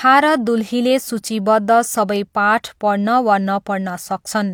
र दुलहीले सूचीबद्ध सबै पाठ पढ्न वा नपढ्न सक्छन्।